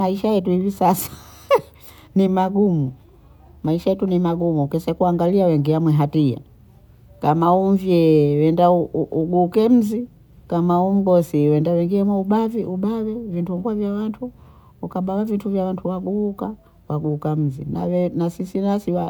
Maisha yetu hivi sasa ni magumu, Maisha yetu ni magumu kisipo angalia waengia mu hatia kama we mvyee wenda u- u- uguke mzi, kama we mgosi wenda uingie mubave ubave vintuhu vya watu, ukaba vintu vya watu wa guuka wagukamze na we na sisi nasi waaa